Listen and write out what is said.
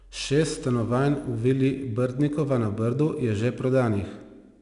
Šest stanovanj v vili Brdnikova na Brdu je že prodanih.